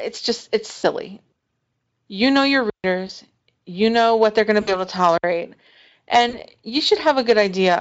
just, it's silly. You know your readers, you know what they're going to to tolerate, and you should have a good idea